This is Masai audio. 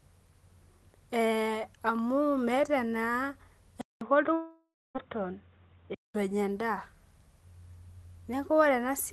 amu meeta na eniko oltungani peton ituenya endaa neakuore enasia